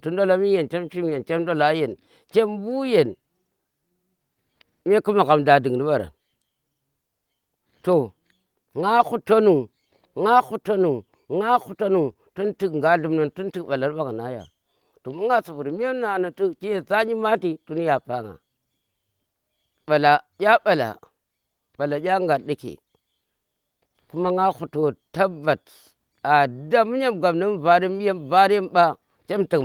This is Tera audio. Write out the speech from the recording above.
ndola mi yeng chem shim yem chem ndola yeng chem mbuu yeng meku magham da dundi mbaran to nga hutanu, nga hutanu tun nga dlum dan nu tun tik mbalar mban ya to mbu nga sibur memunanu tun nyeza nymalti tun yapanga mala kya mala mala ke na shiki kuma nga hutanu tabbas a da mu nyem gap nu mbu varem mba chem tuk